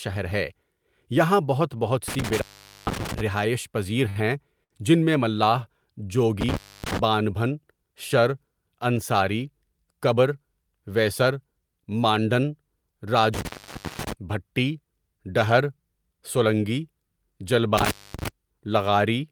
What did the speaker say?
شہر ہے یہاں بہت بہت رہائش پزیر ہیں جن میں ملاح، جوگی، بانبھن، شر، انصاری، کبر، ویسر، مانڈن، راجپر، بھٹی، ڈہر، سولنگی، جلبانی، لغاری،